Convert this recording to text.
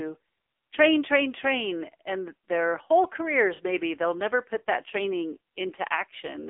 who train, train, train, and their whole careers, maybe they'll never put that training into action.